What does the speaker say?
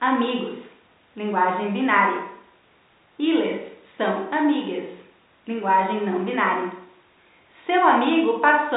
amigos, linguagem binária. Eles são amigas, linguagem não binária. Seu amigo passou